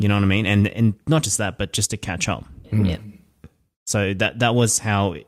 You know what I mean? And and not just that, but just to catch up. Mm. Yeah. So that that was how